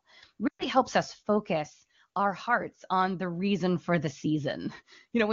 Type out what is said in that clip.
really helps us focus our hearts on the reason for the season. You know, when